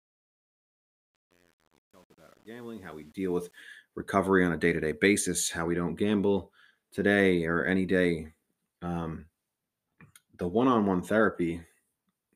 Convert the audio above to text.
how we feel that day or how we felt about our gambling, how we deal with recovery on a day to day basis, how we don't gamble today or any day. Um, the one on one therapy